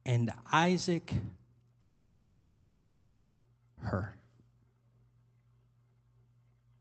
And Isaac her.